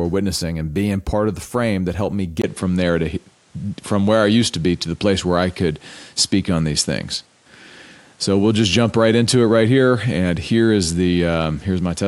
witnessing and being part of the frame that helped me get from there to from where I used to be to the place where I could speak on these things. So we'll just jump right into it right here. And here is the um, here's my